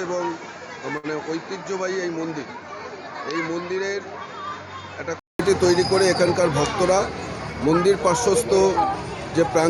এবং মানে ঐতিহ্যবাহী এই মন্দির এই মন্দিরের একটা কমিটি তৈরি করে এখানকার ভক্তরা মন্দির পার্শ্বস্থ যে